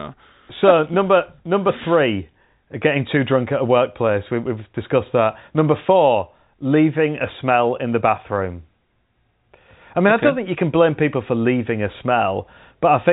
know. So number number three, getting too drunk at a workplace. We, have discussed that. Number four, leaving a smell in the bathroom. I mean, okay. I don't think you can blame people for leaving a smell, but I think